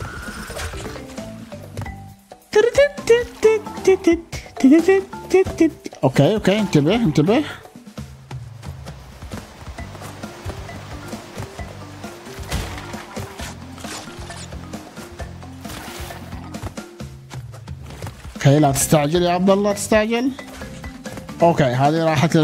اوكي اوكي انتبه انتبه اوكي لا تستعجل يا عبد الله تستعجل اوكي هذه راحت